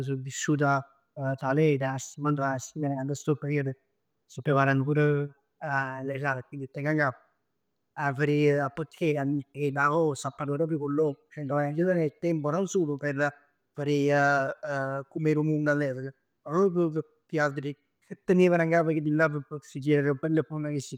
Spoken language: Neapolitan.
è vissut Talete, dint 'a stu periodo sto preparann pur l'esam e quindi 'e teng n'gap. A verè 'o pecchè 'e 'na cos, a parlà proprj cu lor. Ceh a turnà indietro nel tempo e non solo per verè comm era 'o munn all'epoca, ma proprio p' verè che teneven ngap chillillà p' pensà bell e buon chesti